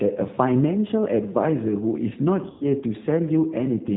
that a financial advisor who is not here to sell you anything